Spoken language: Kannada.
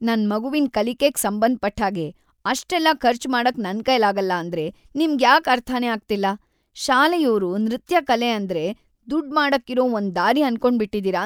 ನನ್ ಮಗುವಿನ್ ಕಲಿಕೆಗ್‌ ಸಂಬಂಧಪಟ್ಟ್‌ಹಾಗೆ ಅಷ್ಟೆಲ್ಲ ಖರ್ಚ್ ಮಾಡಕ್ ನನ್ಕೈಲಾಗಲ್ಲ ಅಂದ್ರೆ ನಿಮ್ಗ್‌ಯಾಕ್ ಅರ್ಥನೇ ಆಗ್ತಿಲ್ಲ! ಶಾಲೆಯೋರು ನೃತ್ಯ ಕಲೆ ಅಂದ್ರೆ ದುಡ್ಡ್‌ ಮಾಡಕ್ಕಿರೋ ಒಂದ್‌ ದಾರಿ ಅನ್ಕೊಂಡ್ಬಿಟಿದೀರ